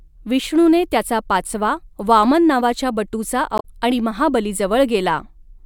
विष्णूने, त्याचा पाचवा, वामन नावाच्या बटूचा आणि महाबलीजवळ गेला.